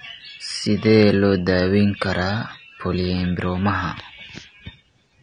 Sidee loo daweyn karaa polyembryoma-ha ?